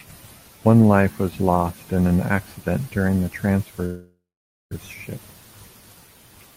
One life was lost in an accident during the transfer ship.